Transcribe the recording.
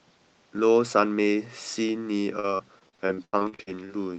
Low Sanmay Xi Ni Er and Pan Cheng Lui